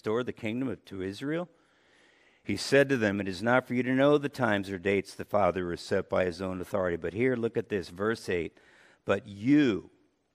the kingdom to Israel? He said to them, It is not for you to know the times or dates the Father has set by his own authority. But here, look at this, verse 8. But you